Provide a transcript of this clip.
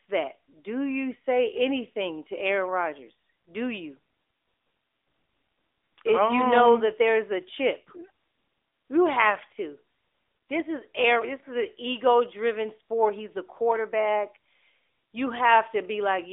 that? Do you say anything to Aaron Rodgers? Do you? If um, you know um, that there's a chip, you have to. This is Aaron. This is an ego-driven sport. He's the quarterback. You have to be like,